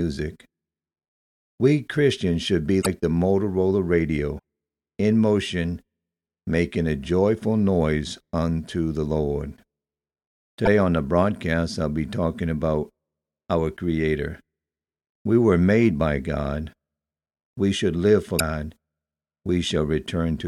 music. We Christians should be like the Motorola radio, in motion, making a joyful noise unto the Lord. Today on the broadcast, I'll be talking about our Creator. We were made by God. We should live for God. We shall return to